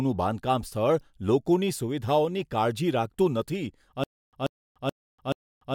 બાંધકામ સ્થળ લોકોની સુવિધાઓની કાળજી રાખતું નથી